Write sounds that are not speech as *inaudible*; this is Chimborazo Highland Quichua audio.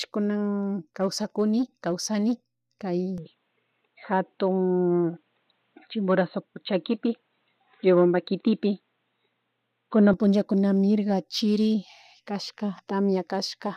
kuna kawsakuni, kawsani kay jatun *hesitation* Chimborazo chaquipi Riobamba kitipi, kunan punllakuna mirga chiri, *noise* kashka, tamia kashka